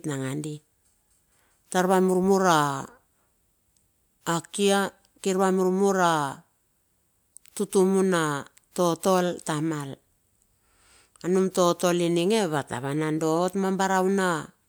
nangandi tar va murmur a kia, kir va murmur a tutumu na totol, tamal, anum totol ininge, vata vanan do ot ma barao na